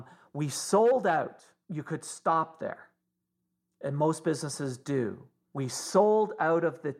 we sold out. You could stop there, and most businesses do. We sold out of the